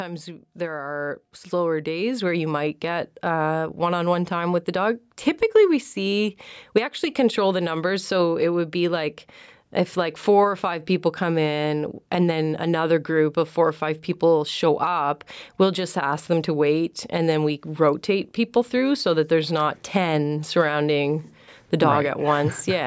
there are slower days where you might get uh, one-on-one time with the dog. Typically, we see we actually control the numbers, so it would be like if like four or five people come in and then another group of four or five people show up, we'll just ask them to wait and then we rotate people through so that there's not 10 surrounding the dog right. at once. Yeah.